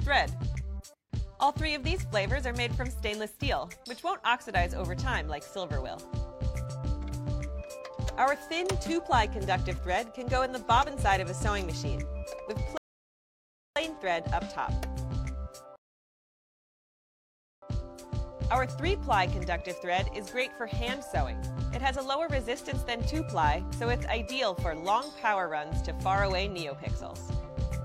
thread. All three of these flavors are made from stainless steel, which won't oxidize over time like silver will. Our thin two-ply conductive thread can go in the bobbin side of a sewing machine, with plain thread up top. Our three-ply conductive thread is great for hand sewing. It has a lower resistance than two-ply, so it's ideal for long power runs to faraway neopixels.